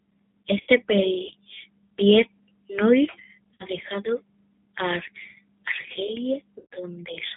Este, "pied-noir", dejado Argelia, donde su